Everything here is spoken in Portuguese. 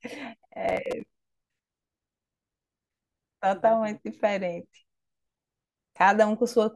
É totalmente diferente. Cada um com sua